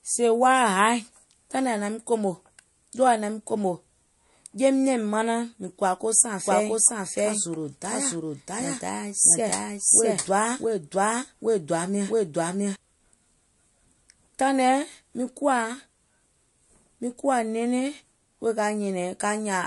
Sèè wàa haì taìŋ nɛ naim kòmò, ɗɔɔɛ̀ àŋ naim kòmò, jeim nɛ̀ŋ manaŋ mìŋ kɔ̀à sààŋ fɛi, ka zòòlò Dayà, mìàŋ sɛ̀ wèè doaà, wèè doa miɔ̀ŋ. Taìŋ nɛɛ̀ miŋ kuwa, miŋ kuwà nɛɛnɛŋ wèè ka nyȧȧŋ